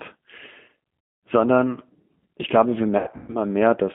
sondern ich glaube, wir merken immer mehr, dass